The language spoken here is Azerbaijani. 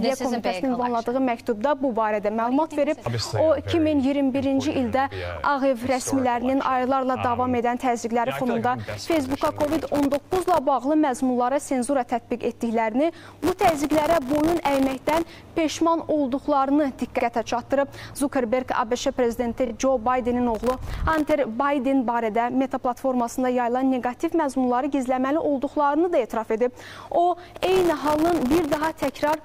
Ədliyyə Komitəsinin ünvanladığı məktubda bu barədə məlumat verib. O 2021-ci ildə Ağ Ev rəsmilərinin aylarla davam edən təzyiqləri fonunda Facebooka COVID-19 ilə bağlı məzmunlara senzura tətbiq etdiklərini bu təzyiqlərə boyun əyməkdən peşman olduqlarını diqqətə çatdırıb. Zuckerberg ABŞ prezidenti Joe Bidenin oğlu Hunter Biden barədə Meta platformasında yayılan neqativ məzmunları gizləməli olduqlarını da etiraf edib. O, eyni halın bir daha təkrar